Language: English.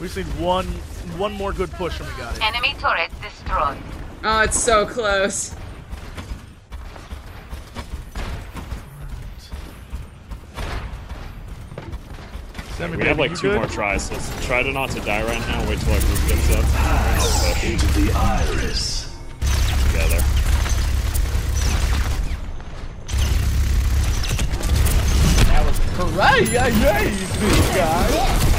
We just need one, one more good push and we got it. Enemy turret destroyed. Oh, it's so close. we have like two good? more tries, so let's try to not to die right now. Wait till our group gets up. into the iris. Right, yeah, yeah, this guy. Oh